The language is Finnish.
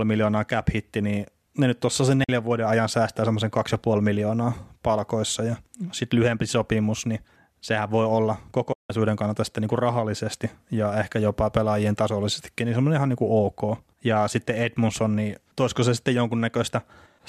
6,5 miljoonaa cap hitti, niin ne nyt tuossa sen neljän vuoden ajan säästää semmoisen 2,5 miljoonaa palkoissa ja sitten lyhyempi sopimus, niin sehän voi olla kokonaisuuden kannalta sitten niin kuin rahallisesti ja ehkä jopa pelaajien tasollisestikin, niin semmoinen ihan niin kuin ok. Ja sitten Edmundson, niin toisiko se sitten jonkunnäköistä